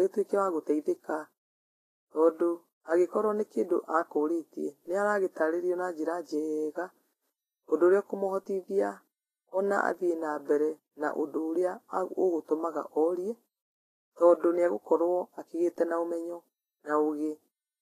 agĩtuĩke wa gũteithĩka tondũ agĩkorwo nĩ kĩndũ akũũrĩtie nĩaragĩtarĩrio na njĩra njega, ũndũ ũrĩa ũkũmũhotithia ona athiĩ nambere na ũndũ ũrĩa agũ, ũgũtũmaga orie tondũ nĩagũkorwo akĩgĩĩte na ũmenyo na ũgĩ,